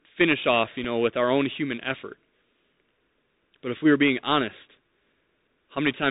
finish off, you know, with our own human effort? But if we were being honest, how many times